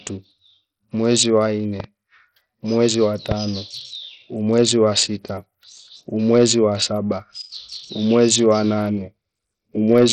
mwezi wa inne, mwezi wa tano, umwezi wa sita, umwezi wa saba, umwezi wa nane, umwezi